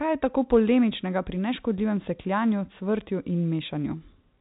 Kaj je tako polemičnega pri neškodljivem sekljanju, cvrtju in mešanju?